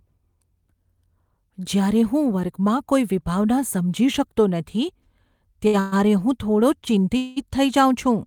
જ્યારે હું વર્ગમાં કોઈ વિભાવના સમજી શકતો નથી ત્યારે હું થોડો ચિંતિત થઈ જાઉં છું.